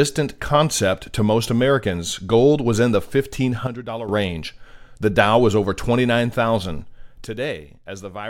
distant concept to most Americans, gold was in the $1,500 range. The Dow was over 29,000. Today, as the virus